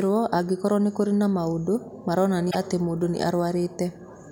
angĩkorũo nĩ kũrĩ na maũndũ maronania atĩ mũndũ nĩ arũarĩte.